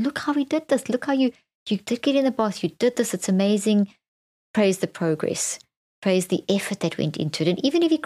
look how he did this look how you you did get in the bath you did this it's amazing praise the progress praise the effort that went into it and even if he